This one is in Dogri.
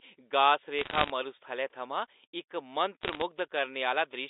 गास-रेखा मरुस्थलै थमां इक मंत्रमुग्ध करने आह्‌ला